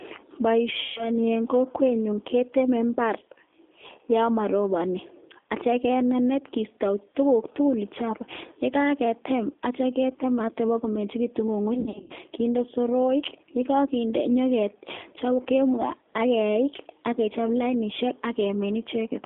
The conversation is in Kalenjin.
Baishoni en Kokwenyun keteme mbar yamaribani akeisto tuguk tugul Che chafu yegagetem agitya ke tem bakomengegitun ngungunyek kende soroik AK yikainde ketem AK yeik akechope lainishek age min mbekuk